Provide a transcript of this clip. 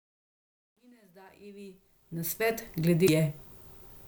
Ines da Evi nasvet glede Lidije.